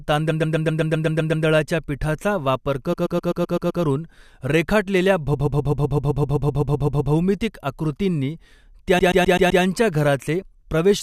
तांदळाच्या पिठाचा वापर करून रेखाटलेल्या भौमितिक आकृतींनी त्यांच्या घराचे प्रवेशद्वार